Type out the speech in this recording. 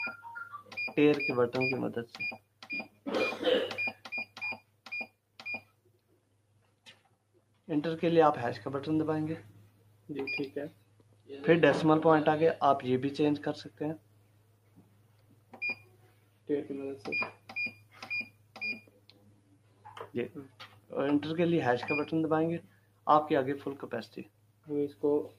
टेयर के बटन की मदद से इंटर के लिए आप हैश का बटन दबाएंगे जी ठीक है फिर डेसिमल पॉइंट आगे आप ये भी चेंज कर सकते हैं ये और इंटर के लिए हैश का बटन दबाएंगे आपके आगे फुल कैपेसिटी हम इसको